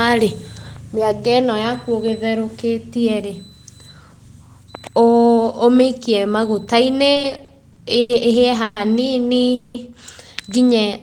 rĩ, mĩanga ĩno yaku ũgũtherũkĩtie rĩ, ũmĩikie maguta-inĩ ĩhĩe hanini nginya